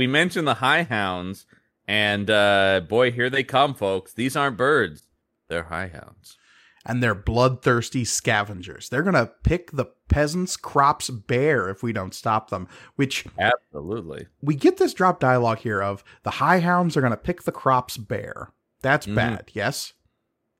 we mentioned the High Hounds, and uh, boy, here they come, folks. These aren't birds, they're hounds, And they're bloodthirsty scavengers. They're going to pick the peasants' crops bare if we don't stop them, which. Absolutely. We get this drop dialogue here of the hounds are going to pick the crops bare. That's mm-hmm. bad, yes?